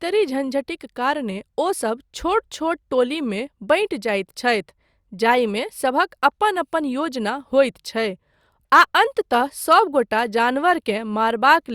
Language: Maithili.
झंझटिक कारणेँ ओ सभ छोट छोट टोलीमे बँटि जाइत छथि, जाहिमे सभक अपन अपन योजना होइत छै, आ अन्ततः सबगोटा जानवरकेँ मारबाक